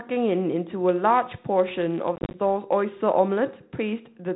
tucking in into a large portion of the stall's oyster omelette praised the